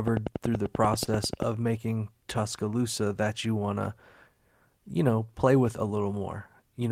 through the process of making Tuscaloosa that you want to, you know, play with a little more, you